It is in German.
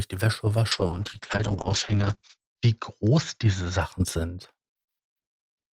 ich die Wäsche wasche und die Kleidung aufhänge, wie groß diese Sachen sind.